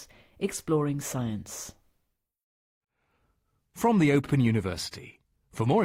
Exploring Science. From the Open University. For more